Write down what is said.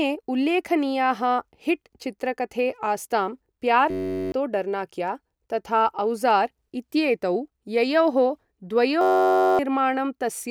उल्लेखनीयाः hit चित्रकथे आस्तां प्यार् तो डरना क्या, तथा औज़ार् इत्येतौ, ययोः द्वयोः निर्माणं तस्य